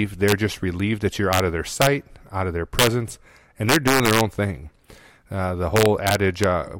they're just relieved that you're out of their sight, out of their presence, and they're doing their own thing. Uh, the whole adage, uh,